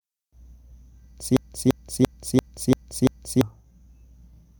Siman